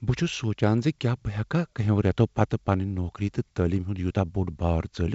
بہٕ چھس سونٛچان ز کیٛاہ بہٕ ہیکا کٮ۪نٛہو رٮ۪تو پتہٕ پننہ نوکری تہٕ تعلیم ہنٛد یوٗتاہ بوٚڑ بار ژٲلتھ۔